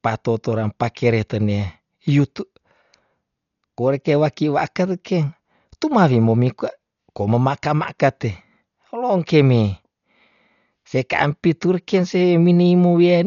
to toram pakere tenea iutu, koe re ke wa kiwa aka rekeng tu mawi mo me kwa kome ma ka ma ka te lo ong ke me se ka ampit tur keng se minimow wiani